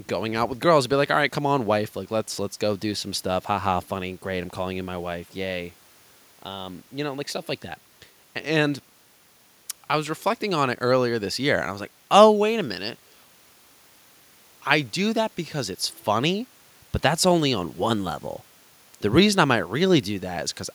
going out with girls, I'd be like, "All right, come on, wife, like let's let's go do some stuff." Haha, funny, great. I'm calling you my wife. Yay. Um, you know, like stuff like that. And I was reflecting on it earlier this year and I was like, oh, wait a minute. I do that because it's funny, but that's only on one level. The reason I might really do that is because